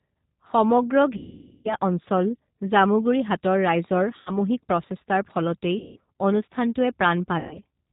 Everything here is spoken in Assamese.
সমগ্ৰ অঞ্চল জামুগুৰি হাটৰ ৰাইজৰ সামূহিক প্ৰচেষ্টাৰ ফলতেই অনুষ্ঠানটোৱে প্ৰাণ